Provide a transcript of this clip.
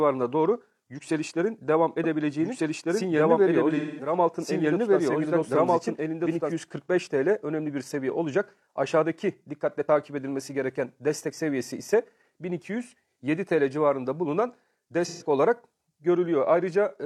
civarında doğru yükselişlerin devam edebileceğinin sinyalini veriyor. O gram altın elinde tutan sevgili dostlarımız için 1245 TL önemli bir seviye olacak. Aşağıdaki dikkatle takip edilmesi gereken destek seviyesi ise 1207 TL civarında bulunan destek olarak görülüyor. Ayrıca